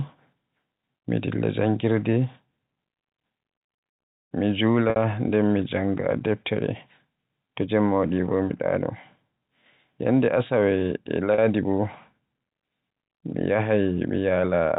mi dilla janngirde mi jula nden jannga deftere. To jemma waɗi bo mi ɗaano. Ñyalde asawe e ladi bo mi yahaay mi yaala